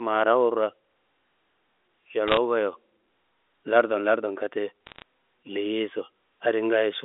maara wurra yelowu goyewu lartu n lartu n katte leyeiso adi ngaayo